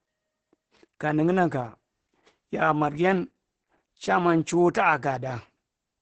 Kanigi nanka ya’amargiyan nchuhu taa ghada